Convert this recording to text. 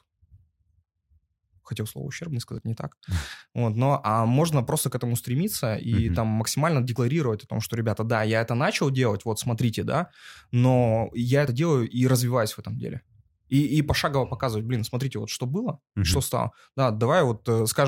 хотел слово ущербный сказать, не так. Вот, но а можно просто к этому стремиться и угу. там максимально декларировать о том, что, ребята, да, я это начал делать, вот смотрите, да, но я это делаю и развиваюсь в этом деле и, и пошагово показывать, блин, смотрите, вот что было, угу. uh что стало. Да, давай вот э, скажем